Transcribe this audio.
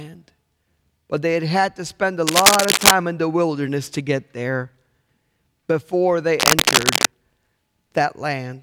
But they had had to spend a lot of time in the wilderness to get there before they entered that land.